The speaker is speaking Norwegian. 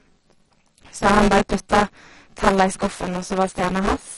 Så han bare putta tallene i skuffen, og så var stjernen hans.